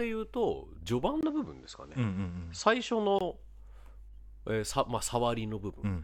で言うと序盤の部分ですかね、うんうんうん最初の、えーさまあ、触りの部分、うん